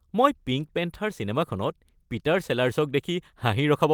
মই pink panther চিনেমাখনত Peter চেলাৰ্ছক দেখি হাঁহি ৰখাব